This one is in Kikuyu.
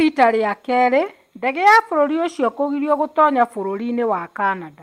riita rĩa kerĩ ndege ya bũrũri ũcio kũgirio gũtoonya bũrũri-inĩ wa Canada.